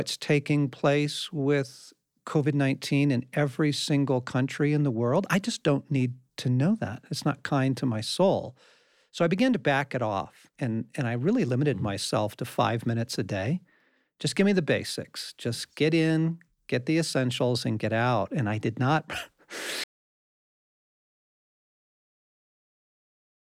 taking place with COVID 19 in every single country in the world? I just don't need to know that. It's not kind to my soul. So I began to back it off and, and I really limited mm-hmm. myself to five minutes a day. Just give me the basics. Just get in, get the essentials, and get out. And I did not way